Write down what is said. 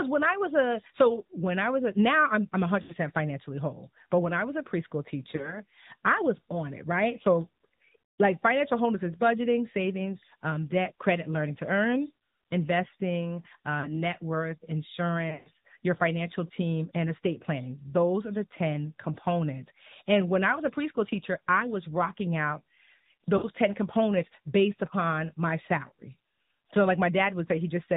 when I was a, so when I was a, now I'm, I'm 100% financially whole, but when I was a preschool teacher, I was on it, right? So like financial wholeness is budgeting, savings, um, debt, credit, learning to earn, investing, uh, net worth, insurance, your financial team, and estate planning. Those are the 10 components. And when I was a preschool teacher, I was rocking out those 10 components based upon my salary. So, like my dad would say, he just said